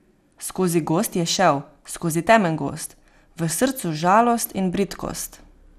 Skozi gozd je šel, skozi temen gozd, v srcu žalost in bridkost...